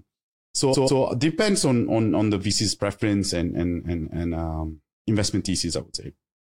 So uh, depends on, on, on the VC's preference and, and, and, and um, investment thesis, I would say.